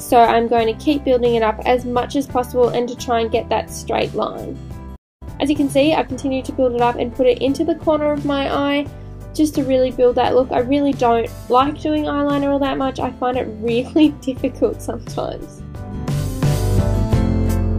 so I'm going to keep building it up as much as possible and to try and get that straight line. As you can see, I've continued to build it up and put it into the corner of my eye just to really build that look. I really don't like doing eyeliner all that much. I find it really difficult sometimes.